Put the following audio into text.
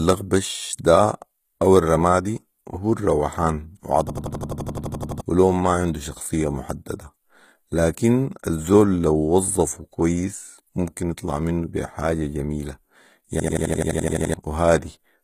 الاغبش ده او الرمادي هو الروحان وعدم ولون ماعنده شخصيه محدد لكن الزول لو وظفو كويس ممكن يطلع منه بي حاجه جميله يعني وهادي